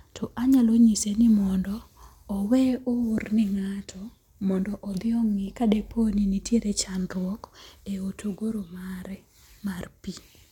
to anyalo nyise ni owe o or ne ng'ato mondo odhi ongi kadipo ni nitiere chandruok e hotogoro mare mar pi.